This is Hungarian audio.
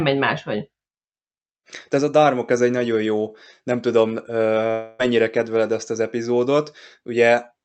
megy máshogy. De ez a Darmok, ez egy nagyon jó, nem tudom, mennyire kedveled ezt az epizódot. Ugye